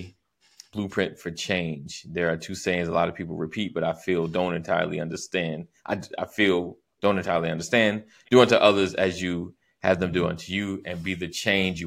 Blueprint for Change. There are two sayings a lot of people repeat, but I feel don't entirely understand. I, I feel don't entirely understand. Do unto others as you have them do unto you, and be the change you